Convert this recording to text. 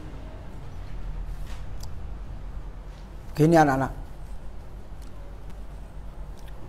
Gini anak-anak.